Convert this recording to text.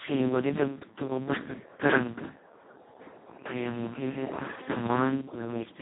Sii wadida tababarka taranka ayaa muhiim u ah dhammaan Kalumestayasha.